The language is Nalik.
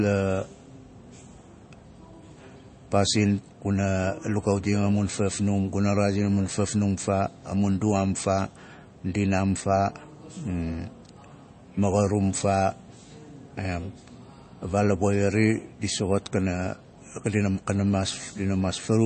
gutpla paasin kuna lugaauting a mun fafnum guna rexaazin a mun fafnum aa a mun aduwaam faa ndinaam faa moxorum faa em a vaal a vboi ari di soxot kanam dina maas frau